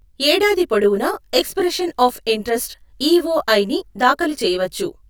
ఏడాది పొడవునా expression of interest EOI ని దాఖలు చేయవచ్చు.